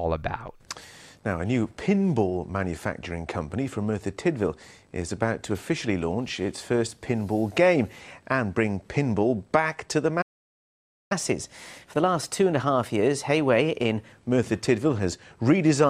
all about. Now, a new pinball manufacturing company from Merthyr Tydfil is about to officially launch its first pinball game and bring pinball back to the masses. For the last two and a half years, Heighway in Merthyr Tydfil has redesigned